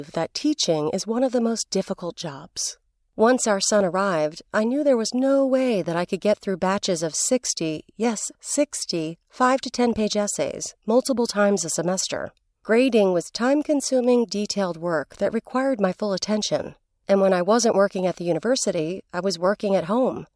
that teaching is one of the most difficult jobs. Once our son arrived, I knew there was no way that I could get through batches of 60, yes, 60, 5 to 10 page essays, multiple times a semester. Grading was time consuming, detailed work that required my full attention. And when I wasn't working at the university, I was working at home,